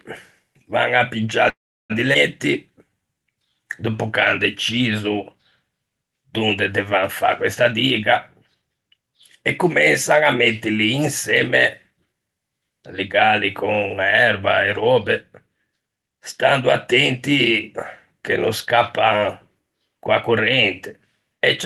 van à piggiâ di legnetti, dòppo che an deciso donde devan fâ questa diga, e comensan à mettili insemme, ligâli con erba e röbe, stando attenti che no scappan co-a corrente, e